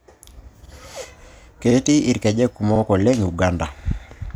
Ketii irkejek kumok oleng' Uganda